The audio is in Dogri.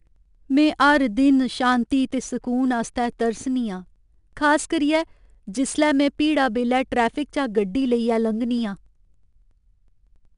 में हर दिन शांति ते सकून आस्तै तरसनी आं, खास करियै जिसलै में भीड़ा बेल्लै ट्रैफिक चा गड्डी लेइयै लंघनी आं।